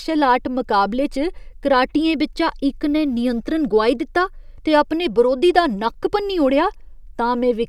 martial art मकाबले च कराटियें बिच्चा इक ने नियंत्रण गोआई दित्ता ते अपने बरोधी दा नक्क भन्नी ओड़ेआ तां में